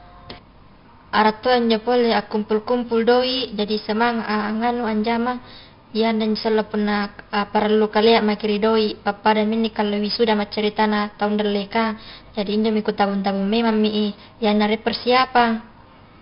ara toa njo pole akkumpul-kumpul doi jadi semangat a anganu anjama, iyananjo salla punna apparallu kaleamaki ri doi pappadami inni kalo wisudama ceritana tahun dallekang, jadi injomi kutabung-tabung memang mi i iyanare persiapan.